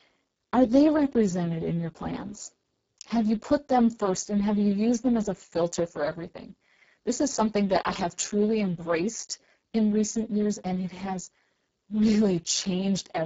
Are they represented in your plans? Have you put them first and have you used them as a filter for everything? This is something that I have truly embraced in recent years and it has really changed